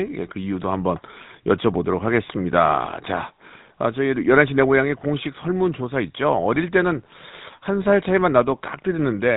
예, 그 이유도 한번 여쭤보도록 하겠습니다. 자, 아, 저희 11시 내 고향의 공식 설문조사 있죠. 어릴 때는 한 살 차이만 나도 깍듯했는데